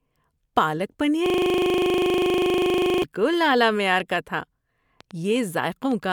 پالک پنیر بالکل اعلی معیار کا تھا۔ یہ ذائقوں کا